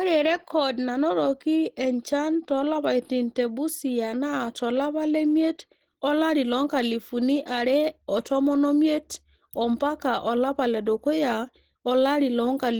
Ore rrekod nanotoki enchan toolapaitin the Busia naa tolapa lemiet olari loonkalifuni are otomon omiet ampaka olapa ledukuya olari loonkalifuni